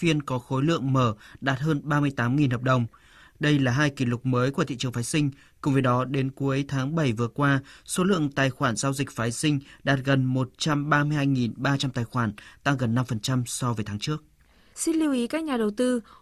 phiên có khối lượng mở đạt hơn 38.000 hợp đồng. Đây là hai kỷ lục mới của thị trường phái sinh. Cùng với đó, đến cuối tháng 7 vừa qua, số lượng tài khoản giao dịch phái sinh đạt gần 132.300 tài khoản, tăng gần 5% so với tháng trước. Xin lưu ý các nhà đầu tư,